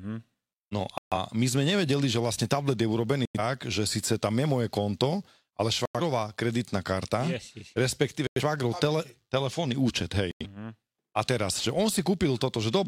No a my sme nevedeli, že vlastne tablet je urobený tak, že síce tam je moje konto, ale švagrová kreditná karta, yes. respektíve švagrov tele, telefónny účet, hej. Mm-hmm. A teraz, že on si kúpil toto, že dobre,